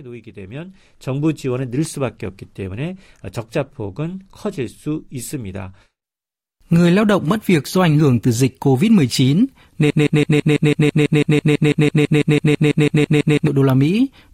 정부 지원은 늘 수밖에 없기 때문에 적자폭은 커질 수 있습니다. Người lao động mất việc do ảnh hưởng từ dịch COVID-19 nên triệu đô la Mỹ